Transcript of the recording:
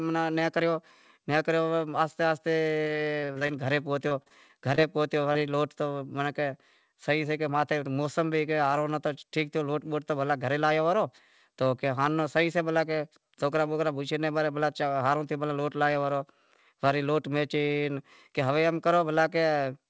ماناں نیکریو، نیکریو آہستے آہستے زائے گھرے پہتیو، گھرے پہتیو تو وڑے لوڈ تو صحیح سے ماتھے موسم بھی ہاروں ناں تھیو، ٹھیک تھیو لوڈ بوڈ بھلا گھرے لایو پرہو تو ہنڑ صحیح سے بھلا سوکرا بوکرا بوش ناں مریں بھلیں ہارو تھیو روڑلا بوٹلا وری لوڈ ویچے وڑے ہوے ایم کرو بھلا